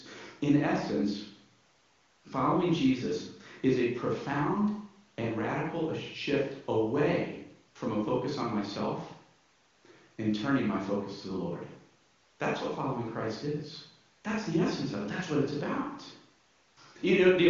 In essence, following Jesus is a profound and radical shift away from a focus on myself and turning my focus to the Lord. That's what following Christ is. That's the essence of it. That's what it's about. You know, the